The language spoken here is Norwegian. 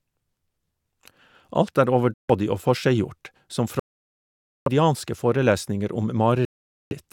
Alt er overdådig og forseggjort, som freudianske forelesninger om mareritt.